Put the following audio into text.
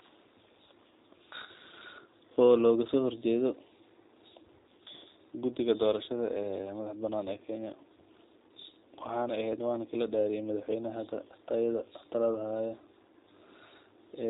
oo logaso horjedho gudiga dorashada ee madax banan ee Kenya, waxaa ehed malinka ladariye madax weynaha hada talada hayo